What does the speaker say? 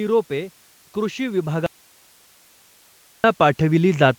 रोपे कृषी विभागामार्फत पाठविली जातात.